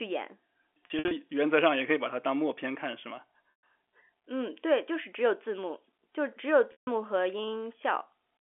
演。其实原则上也可以把它当默片看，是吗？嗯，对，就是只有字幕，就只有字幕和音效、